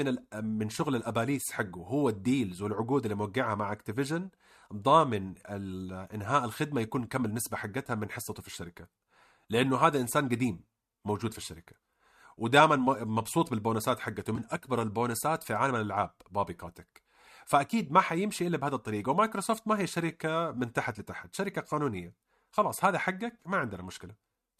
من من شغل الاباليس حقه هو الديلز والعقود اللي موقعها مع اكتيفيجن ضامن انهاء الخدمه يكون كم النسبه حقتها من حصته في الشركه لانه هذا انسان قديم موجود في الشركه ودائما مبسوط بالبونسات حقته من اكبر البونسات في عالم الالعاب بوبي كوتك فاكيد ما حيمشي الا بهذا الطريقه ومايكروسوفت ما هي شركه من تحت لتحت شركه قانونيه خلاص هذا حقك ما عندنا مشكله